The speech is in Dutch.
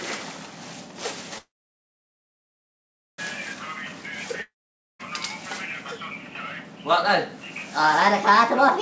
What then? Oh, I can't come off